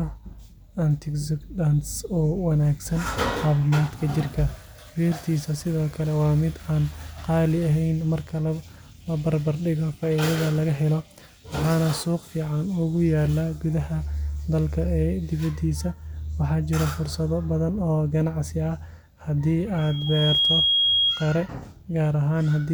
oo u wanagsan cafimdkaa jirkaa beerta sethokali wa mid qaali aheen labarbadikoh faithatha lagaheloh Wana suuqa fican ugu yalah kudaha dalka debadisa waxajirah fursadokali oo kanacsi handi aa beertoh qiiraha kaar ahaan handi